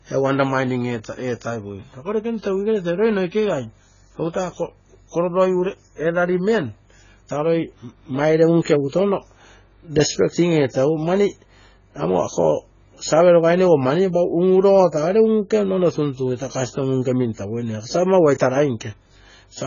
egu undermining etogigui. Iko loikene tee wigere tee loi noikei gai egu taa akoro elderly man taa touno respecting etagui: apo ako save opainego mani un urogo taagere un nke level tuntugui. taa custom un nke mintagui. save mau white lai nke,